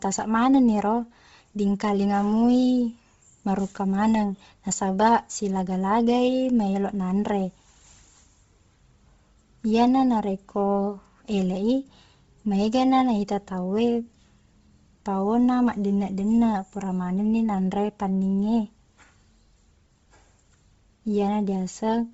matasa manengniro, dingkalingamoi marukka maneng. Nasabaq silaga-lagai maelo na anre. Iyana narekko eleq i, maegana na ita tauwe, paona maqdenneq-denneq pura manengni na anre panning e. Iyana diaseng